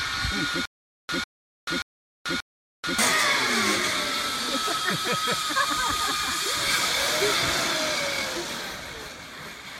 in.